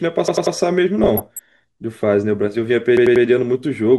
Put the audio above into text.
não ia passar mesmo, não, de fase, né? O Brasil vinha perdendo muito jogo,